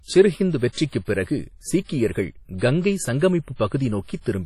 சிர்ஹிந்த் வெற்றிக்குப் பிறகு சீக்கியர்கள் கங்கை சங்கமிப்புப் பகுதி நோக்கித்